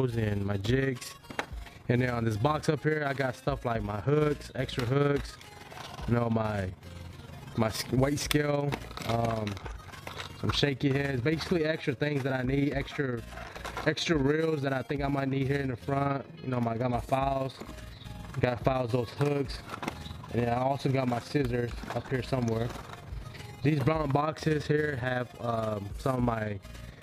and my jigs. And then on this box up here, I got stuff like my hooks, extra hooks, you know, my my weight scale, um, some shaky heads, basically extra things that I need, extra extra reels that I think I might need here in the front. You know, I got my files, Got files those hooks. And then I also got my scissors up here somewhere. These brown boxes here have um, some of my